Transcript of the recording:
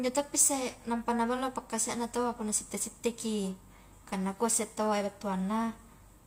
kunjo toppi isse nampa naballo pakkasia na taua punna sitte-sitteki kan nakua isse taua iya battuana,